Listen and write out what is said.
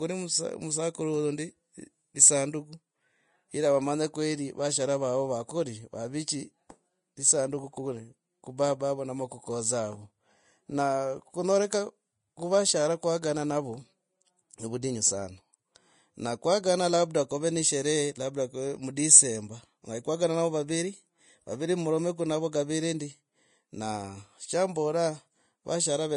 musa musakuru huyu ndi lisanduko ili vamanye kwerii vashara vavo vakoli, vavichi ku baba avo ama kukodza avo. Na kunyoroka ku vashara kwagana navo no ni vudinyu sana na kwagana labda kuve ne esherehe labda mu december. Onari kwagana navo vaviri, vaviri mromeko navo kaviri ndi na shambana vashara